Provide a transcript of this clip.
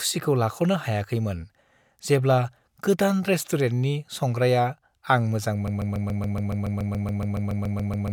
खुसिखौ लाख'नो हायाखैमोन, जेब्ला गोदान रेस्टुरेन्टनि संग्राया आं मोजां